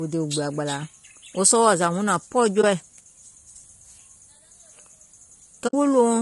dè gbìlȧ gbàlȧa, wo sɔwɔɔ̀ zȧ huŋ nȧŋ pɔɔ̀ jɔɔɛ̀, kɛɛ wo ɗòwouɔ̀ŋ,